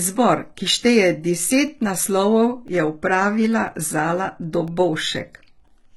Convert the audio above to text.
izbor, ki šteje deset naslovov, je opravila Zala Dobovšek.